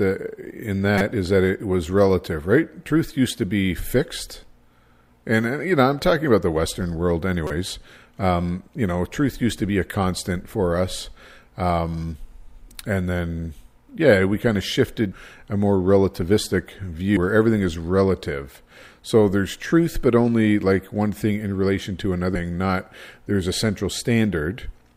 the in that is that it was relative, right? Truth used to be fixed, and, and you know I'm talking about the Western world, anyways. Um, you know, truth used to be a constant for us, um, and then yeah, we kind of shifted a more relativistic view where everything is relative. So there's truth, but only like one thing in relation to another thing, not there's a central standard